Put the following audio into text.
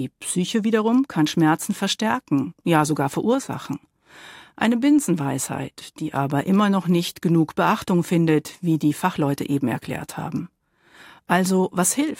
die Psyche wiederum kann Schmerzen verstärken, ja sogar verursachen. Eine Binsenweisheit, die aber immer noch nicht genug Beachtung findet, wie die Fachleute eben erklärt haben. Also, was hilft?